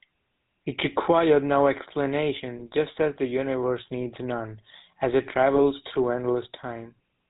It required no explanation, just as the universe needs none as it travels through endless time.